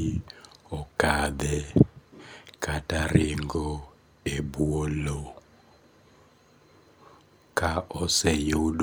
okathe kata ringo e bwo lowo, ka oseyud